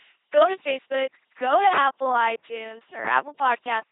Go to Facebook, go to Apple iTunes or Apple Podcasts,